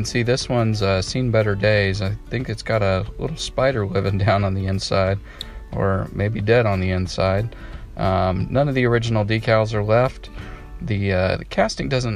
see, this one's uh, seen better days. I think it's got a little spider living down on the inside, or maybe dead on the inside. Um, none of the original decals are left. The, uh, the, casting doesn't